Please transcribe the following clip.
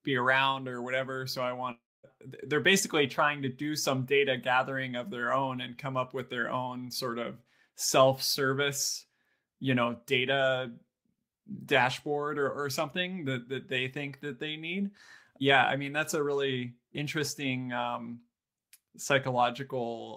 be around or whatever. So I want they're basically trying to do some data gathering of their own and come up with their own sort of self service, you know, data dashboard or, or something that, that they think that they need. Yeah, I mean, that's a really interesting um, psychological